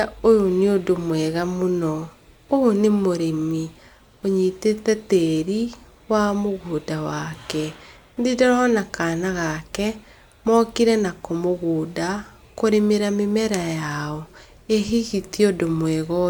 ũyũ nĩũndũ mwega mũno. Ũyũ nĩ mũrĩmi ũnyitĩte tĩri wa mũgũnda wake. Nĩ ndĩrona kana gake, mokire nako mũgũnda kũrĩmĩra mĩmera yao. Ĩ hihi ti ũndũ mwega